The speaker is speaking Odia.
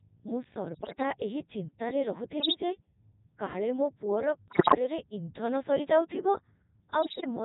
ମୁଁ ସର୍ବଦା ଏହି ଚିନ୍ତାରେ ରହୁଥିଲି ଯେ କାଳେ ମୋ ପୁଅର କାର୍‌ରେ ଇନ୍ଧନ ସରିଯାଉଥିବ, ଆଉ ସେ